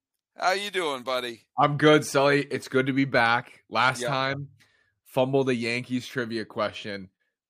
How you doing, buddy? I'm good, Sully. It's good to be back. Last yep. time fumble the Yankees trivia question,